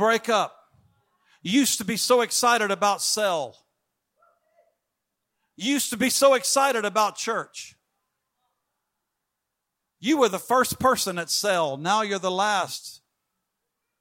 breakup. You used to be so excited about cell used to be so excited about church. You were the first person at cell, now you're the last